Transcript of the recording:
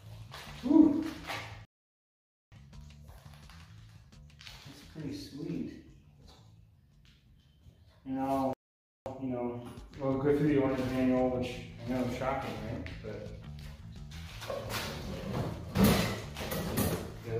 go through the owner's manual, which I know is shocking, right? But yeah,